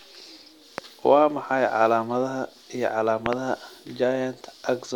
Waa maxay calaamadaha iyo calaamadaha Giant